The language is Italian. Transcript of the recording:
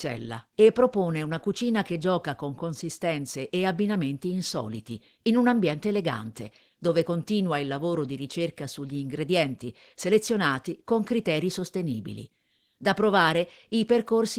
l'asticella e propone una cucina che gioca con consistenze e abbinamenti insoliti, in un ambiente elegante, dove continua il lavoro di ricerca sugli ingredienti selezionati con criteri sostenibili. Da provare i percorsi